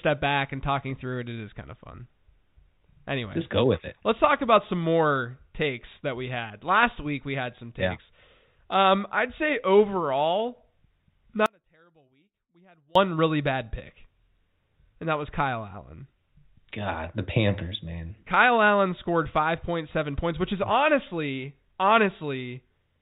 step back and talking through it. It is kind of fun. Anyway, just go with it. Let's talk about some more takes that we had last week. We had some takes. Yeah. Um, I'd say overall, not one really bad pick, and that was Kyle Allen. God, the Panthers, man. Kyle Allen scored 5.7 points, which is honestly, honestly,